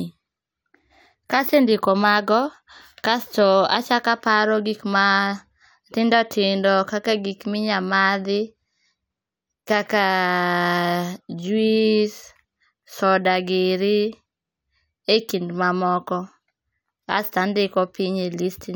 Kasendiko mago, kasto achak aparo gik ma tindo tindo kaka gik minya madhi kaka juice, soda giri, e kind mamoko. Asto andiko piny e listi